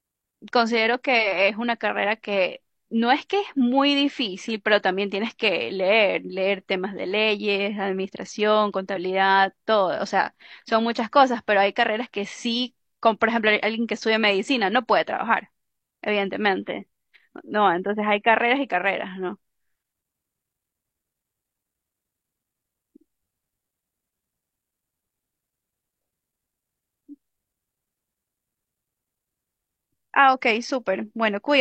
considero que es una carrera que no es que es muy difícil, pero también tienes que leer, leer temas de leyes, administración, contabilidad, todo. O sea, son muchas cosas, pero hay carreras que sí, como por ejemplo alguien que estudia medicina no puede trabajar, evidentemente. No, entonces hay carreras y carreras, ¿no? Ah, ok, súper. Bueno,